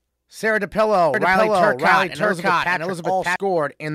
Sarah DePillo, Riley Turcott, and Elizabeth Patrick all scored in the